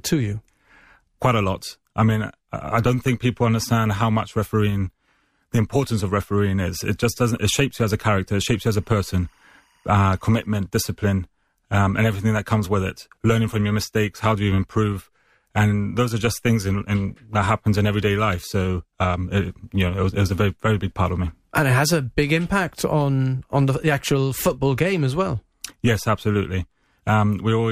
to you? Quite a lot. I mean, I don't think people understand how much refereeing the importance of refereeing is. It just doesn't. It shapes you as a character. It shapes you as a person. Uh, commitment, discipline, um, and everything that comes with it. Learning from your mistakes. How do you improve? And those are just things in, in that happens in everyday life. So um, it, you know, it was, it was, a very very big part of me. And it has a big impact on on the, the actual football game as well. Yes, absolutely. Um, we're always